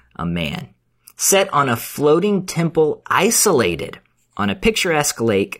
a man set on a floating temple isolated on a picturesque lake.